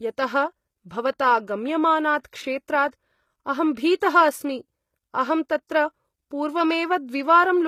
यतः भवता गम्यमानात् क्षेत्राद् अहं भीतः अस्मि। अहं तत्र पूर्वमेव द्विवारं